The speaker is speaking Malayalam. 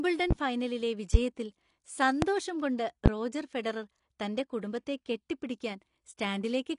വിംബിൾഡൺ ഫൈനലിലെ വിജയത്തിൽ സന്തോഷം കൊണ്ട് റോജർ ഫെഡറർ തന്‍റെ കുടുംബത്തെ കെട്ടിപ്പിടിക്കാൻ സ്റ്റാൻഡിലേക്ക്